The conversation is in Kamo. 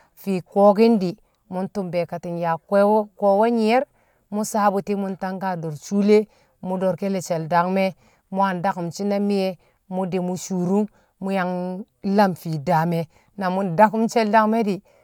fii ko̱o̱ki̱n di̱ mṵ mtṵm be̱e̱kati̱ng yaa ko̱wo̱ nyi̱i̱ye̱r mṵ saa bṵti̱ mṵ tangka do̱r shuule, mṵ do̱r ke̱le̱ she̱l dabgme̱ mṵ yang dakṵm shi̱ na mi̱ye̱ mṵ de mṵ curung mṵ yang lam fii daam e̱ namṵ dakṵm shel dangme̱ di̱